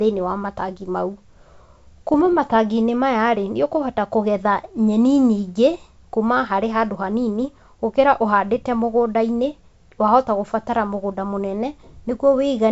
thĩinĩ wa matangi mau. Kuuma matanginĩ maya rĩ nĩũkũhota kũgetha nyeni nyingĩ kuuma harĩ handũ hanini gũkĩra ũhandĩte mũgũndainĩ wahota kũbatara mũgũnda mũnene nĩgúuo wĩganie